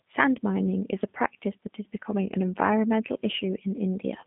Sand mining is a practice that is becoming an environmental issue in India.